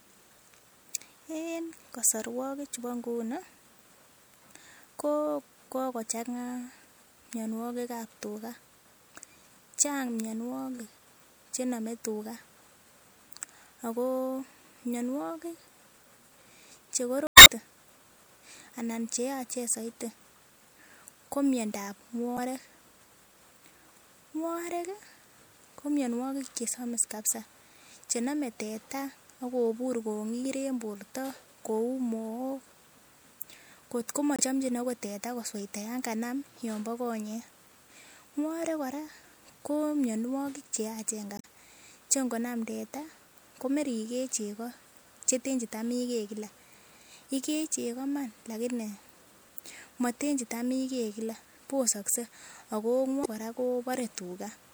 En kosorwokik chubo nguni ko kokochang'a mionwokikab tukaa chang mionwokik chenome tukaa ak ko mionwokik chekoromen soiti anan cheyachen soiti ko miondab ng'worek, ng'worek ko mionwokik chesomis kabisaa chenome teta ak kobur kong'ir en borto kouu mook kot komochomchin okot teta kosoita yoon kanam yombo konyek, ng'worek kora ko mionwokik cheachen cheng'onam teta komerikee cheko cheten chetam ikee kila, ikee cheko iman lakini moten chetam ikee kila, ak ko ng'worek kora kobore tukaa,